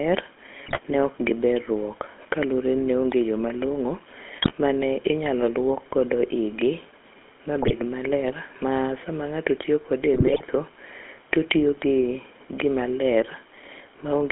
ler ne ok giber ruok kaluwore ni ne onge yo malong'o mane inyalo luokgodo igi mabed maler ma sama ng'ato tiyo kode e metho totiyo gi gimaler maonge